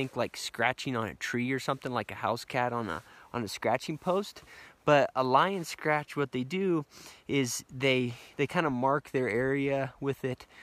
think like scratching on a tree or something like a house cat on a on a scratching post. But a lion scratch, what they do is they they kind of mark their area with it,